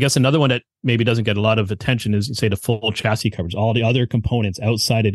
guess another one that maybe doesn't get a lot of attention is say the full chassis coverage, all the other components outside of